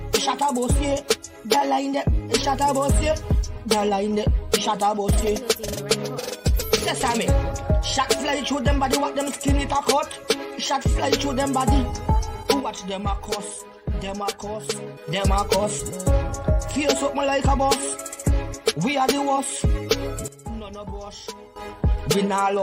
shut up, boss, yeah. Gyal in there, shut up, boss, yeah. Gyal in there, shut up, boss, yeah. shot fly through them body, what them skin it a cut. Shot fly through them body, who watch them a cuss, them a cuss, them a cuss. Feel something like a boss. We are the worst. None no brush. We not